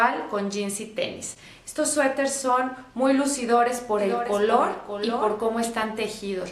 con jeans y tenis. Estos suéteres son muy lucidores por el color y por cómo están tejidos.